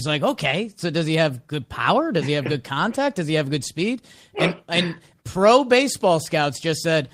like, okay, so does he have good power? Does he have good contact? Does he have good speed? And and pro baseball scouts just said